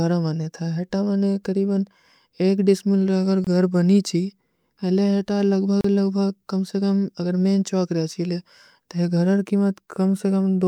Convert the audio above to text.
ଗର ମାନେ ଥାଯେ। ହେଟା ମାନେ କରୀବାନ ଏକ ଡିସ୍ମିଲ ଗର ବନୀ ଚୀ। ଅଲେ ହେଟା ଲଗଭାଗ ଲଗଭାଗ କମସେ କାମ ଅଗର ମେଂ ଚୌକ ରହା ଚୀ ଲେ, ତେ ଘରାର କୀମଟ କମସେ କାମ ଦୋ